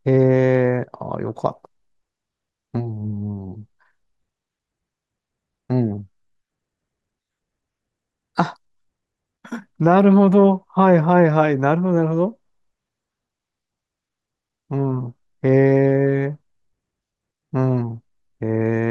ー、へえ。あ、よかった。うんうんうん。うん。あ、なるほど。はいはいはい。なるほどなるほど。うん。へえ。うん。へ